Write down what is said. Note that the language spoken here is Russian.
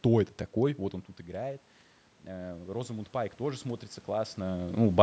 кто это такой, вот он тут играет, э, Розамунд Пайк тоже смотрится классно. Ну,